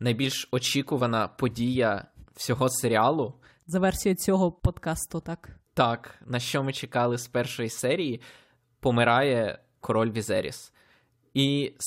найбільш очікувана подія всього серіалу за версією цього подкасту, так? Так, на що ми чекали з першої серії, помирає король Візеріс. І